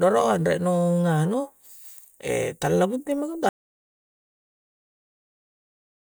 anre' nu nganu', e' tallang bunting mako'